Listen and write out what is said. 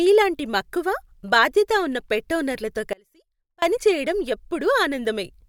మీలాంటి మక్కువ, బాధ్యత ఉన్న పెట్ ఓనర్లతో పనిచేయడం ఎప్పుడూ ఆనందమే.